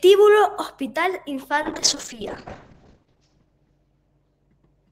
Vestíbulo Hospital Infanta Sofía